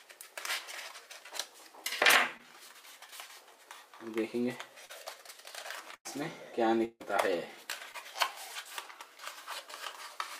देखेंगे इसमें क्या निकलता है